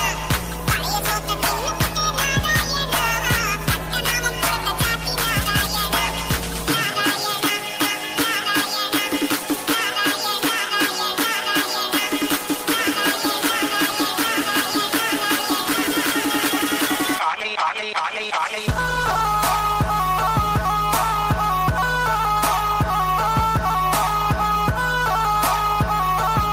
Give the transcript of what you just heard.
Party.